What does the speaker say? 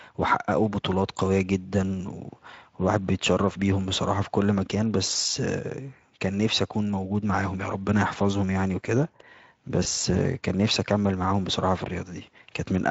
وحققوا بطولات قويه جدا و- والواحد بيتشرف بيهم بصراحه في كل مكان بس آه، كان نفسي اكون موجود معاهم يا ربنا يحفظهم يعني وكده بس آه، كان نفسي اكمل معاهم بصراحه في الرياضه دي كانت من